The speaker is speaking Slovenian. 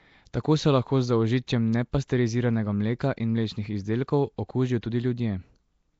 Tako se lahko z zaužitjem nepasteriziranega mleka in mlečnih izdelkov okužijo tudi ljudje.